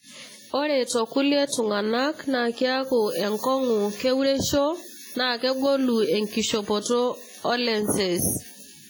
ore tokulie tungana na kiaku enkongu keuresho na kegolu enkishopoto olenses.